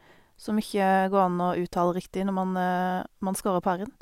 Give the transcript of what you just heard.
Som ikke går an å uttale riktig når man man skarrer på r-en.